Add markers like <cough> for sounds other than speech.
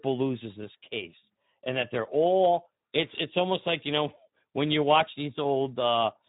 loses this case and that they're all it's it's almost like you know <laughs> when you watch these old uh,